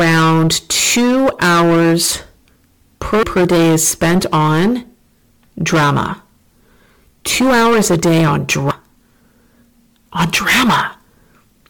around two hours per per day is spent on drama. Two hours a day on drama on drama